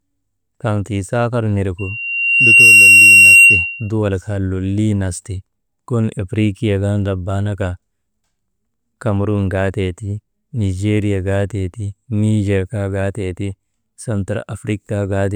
kan tii saafar nergu lutoo lolii nas ti, duwal kaa lolii nas ti gun afiriikia kaa ndabaanaka kamarun gaatee ti, nijeeriya gaatee ti, neejar kaa gaatee ti, sentrafrik kaa gaatee